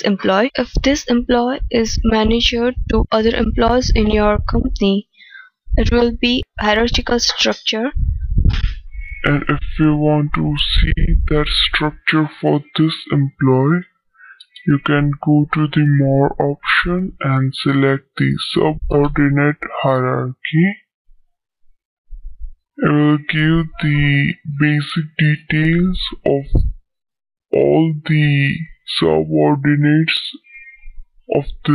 employee. If this employee is manager to other employees in your company, it will be hierarchical structure. And if you want to see that structure for this employee, you can go to the more option and select the subordinate hierarchy. It will give the basic details of all the subordinates of